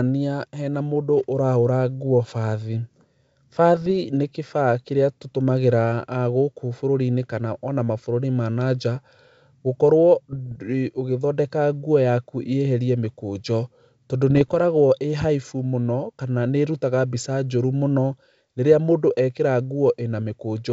ĩronania hena mũndũ ũrahũra nguo bathi. Bathi nĩ kĩbaa kĩrĩa tũtũmagĩra gũkũ bũrũri-inĩ kana ona mabũrũri ma nanja, gũkorwo ũgĩthondeka nguo yaku yeherie mĩkũnjo, tondũ nĩ ĩkoragwo ĩ haibu mũno kana nĩ ĩrutaga mbica njũrũ mũno rĩrĩa mũndũ ekĩra nguo ĩna mĩkũnjo